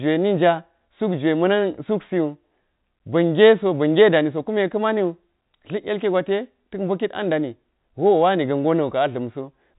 jwe ni jna, suk jwe ma̱ ma̱n suksiwu ba̱n nge so ba̱n nge dani so kuma ka̱ maniwu dla̱tl yeke gwate ta̱k mbokit anda ni hwohwo wani ga̱ngo nu ka̱n a dla̱m so